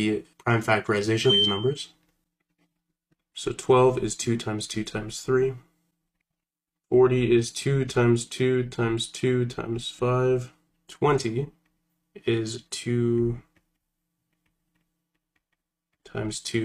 the prime factorizations these numbers. So 12 is 2 times 2 times 3. 40 is 2 times 2 times 2 times 5. 20 is 2 times 2